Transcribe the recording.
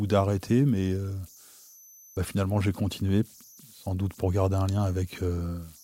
d'arrêter, mais bah, finalement, j'ai continué, sans doute pour garder un lien avec